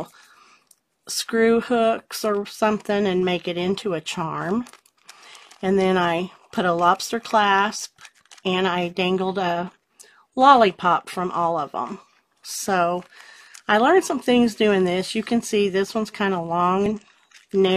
screw hooks or something and make it into a charm. And then I put a lobster clasp and I dangled a lollipop from all of them. So I learned some things doing this. You can see this one's kind of long and